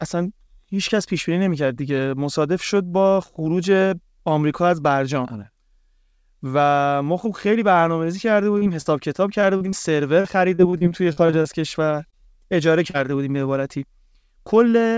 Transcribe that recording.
اصلا هیچ کس پیش بینی نمیکرد دیگه مصادف شد با خروج آمریکا از برجام آره. و ما خوب خیلی برنامه‌ریزی کرده بودیم حساب کتاب کرده بودیم سرور خریده بودیم توی خارج از کشور اجاره کرده بودیم به عبارتی کل